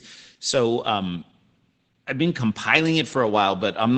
So um, I've been compiling it for a while, but I'm